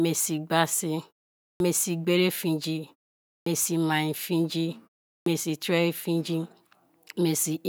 mesi mai fingi, mesi tre fingi, mesi